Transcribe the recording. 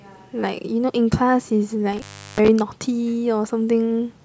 like you know in class he's like naughty or something